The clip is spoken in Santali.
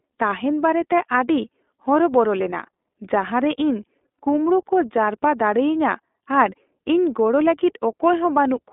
ᱛᱟᱦᱮᱱ ᱵᱟᱨᱮᱛᱮ ᱟᱹᱰᱤ ᱦᱚᱨᱚᱵᱚᱨᱚ ᱞᱮᱱᱟ ᱡᱟᱦᱟᱸᱨᱮ ᱤᱧ ᱠᱩᱢᱵᱲᱩ ᱠᱚ ᱡᱟᱨᱯᱟ ᱫᱟᱲᱮᱭᱟᱹᱧᱟᱹ ᱟᱨ ᱤᱧ ᱜᱚᱲᱚ ᱞᱟᱹᱜᱤᱫ ᱚᱠᱚᱭᱦᱚᱸ ᱵᱟᱹᱱᱩᱜ